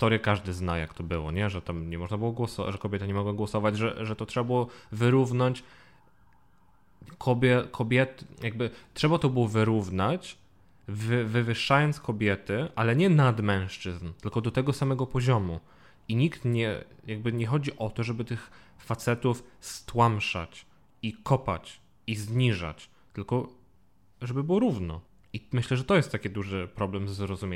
każdy zna, jak to było, nie? Że tam nie można było głosować, że kobiety nie mogły głosować, że, że to trzeba było wyrównać, Kobie, kobiet, jakby trzeba to było wyrównać, wy, wywyższając kobiety, ale nie nad mężczyzn, tylko do tego samego poziomu. I nikt nie, jakby nie chodzi o to, żeby tych facetów stłamszać i kopać i zniżać, tylko żeby było równo. I myślę, że to jest taki duży problem z zrozumieniem,